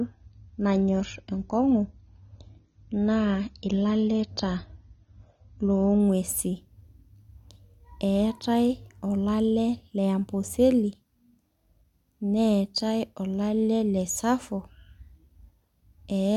aisulbenyor enkongu na ilaleta longwesi eetae olale le amboseli neetae olale le tsavo